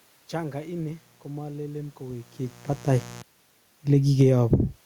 janga ini komalele kowenyech patan ilekikeyapu